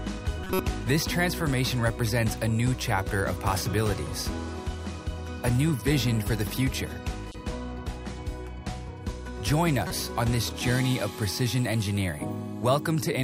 This transformation represents a new chapter of possibilities, a new vision for the future. Join us on this journey of precision engineering. Welcome to